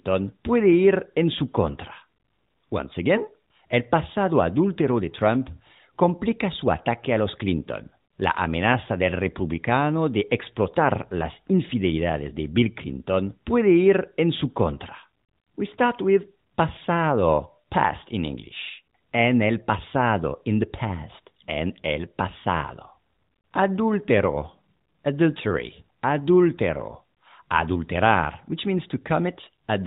Clinton puede ir en su contra. Once again, el pasado adúltero de Trump complica su ataque a los Clinton. La amenaza del republicano de explotar las infidelidades de Bill Clinton puede ir en su contra. We start with pasado, past in English. En el pasado, in the past, en el pasado. Adúltero adultery, adultero, adulterar, which means to commit